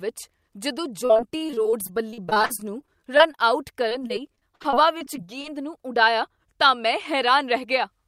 ਵਿੱਚ ਜਦੋਂ Jonty Rhodes ਬੱਲੇਬਾਜ਼ ਨੂੰ ਰਨ ਆਊਟ ਕਰਨ ਲਈ ਹਵਾ ਵਿੱਚ ਗੇਂਦ ਨੂੰ ਉੱਡਿਆ ਤਾਂ ਮੈਂ ਹੈਰਾਨ ਰਹਿ ਗਿਆ